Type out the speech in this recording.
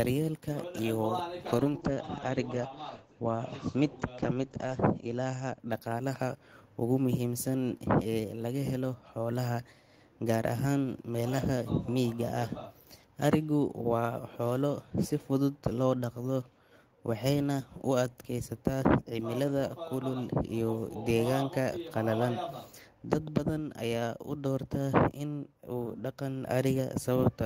Daryeelka iyo korinta ariga waa mid ka mid ah ilaha dhaqaalaha ugu muhiimsan ee laga helo xoolaha, gaar ahaan meelaha miyiga ah. Arigu waa xoolo si fudud loo dhaqdo waxayna u adkaysataa cimilada kulul iyo deegaanka qalalan. Dad badan ayaa u doorta in ay dhaqaan ariga sababtoo